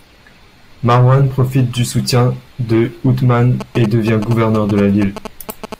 Marwān profite du soutien de ʿUṯmān et devient gouverneur de la ville.